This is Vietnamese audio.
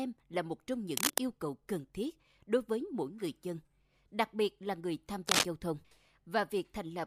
là một trong những yêu cầu cần thiết đối với mỗi người dân, đặc biệt là người tham gia giao thông và việc thành lập